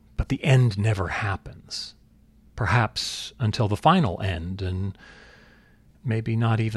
but the end never happens. Perhaps until the final end, and maybe not even